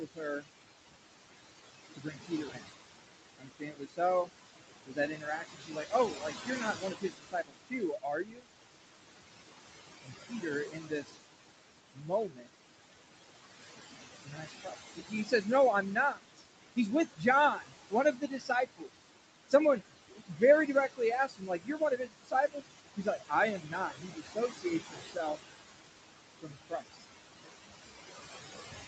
with her to bring Peter in. Understandably so. There's that interaction. She's like, Oh, like you're not one of his disciples too, are you? And Peter, in this moment, denies Christ. He, he says, No, I'm not. He's with John, one of the disciples. Someone very directly asks him, like, you're one of his disciples? He's like, I am not. He dissociates himself from Christ.